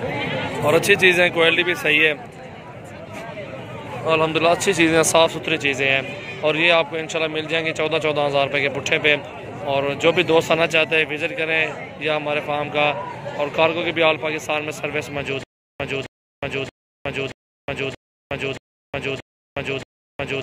اور اچھی چیزیں کوالٹی بھی صحیح ہے الحمدللہ اچھی چیزیں ہیں صاف ستھری چیزیں ہیں اور یہ آپ کو انشاءاللہ مل جائیں گے چودہ چودہ ہزار روپے کے پٹھے پہ اور جو بھی دوست آنا چاہتے ہیں وزٹ کریں یا ہمارے فارم کا اور کارگو کی بھی آل پاکستان میں سروس موجود